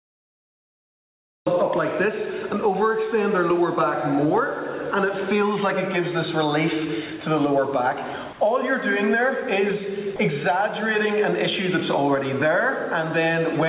themselves up like this and overextend their lower back more and it feels like it gives this relief to the lower back. All you're doing there is exaggerating an issue that's already there, and then when